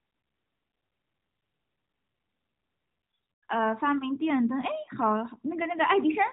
呃，发明电灯，哎，好好那个那个爱迪生